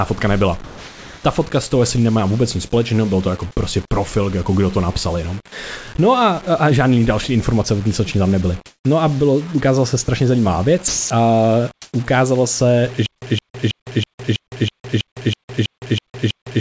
fotka nebyla ta fotka z toho jestli nemá vůbec nic společného, byl to jako prostě profil, jako kdo to napsal jenom. No a, a žádný další informace o Tilsačně tam nebyly. No a bylo, ukázalo se strašně zajímavá věc a ukázalo se,